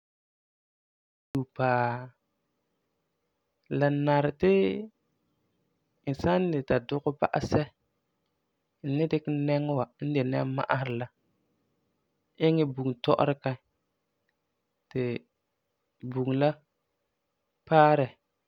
yue paa, la nari ti n san ni ta dugɛ ba'asɛ n ni dikɛ nɛŋɔ n de nɛmma'aserɛ la iŋɛ bugum tɔ'ɔrekan ti bugum la paɛ di